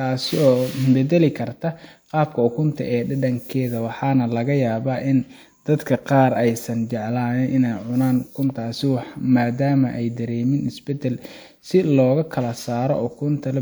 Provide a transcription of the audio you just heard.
taasoo beddeli karta qaabka ukunta iyo dhadhankeeda waxaana laga yaabaa in dadka qaar aysan jeclaanin in ay cunaan ukuntaas maadaama ay dareemaan isbeddel si loo kala saaro ukunta